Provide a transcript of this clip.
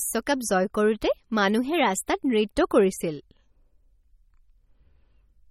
বিশ্বকাপ জয় কৰোঁতে মানুহে ৰাস্তাত নৃত্য কৰিছিল।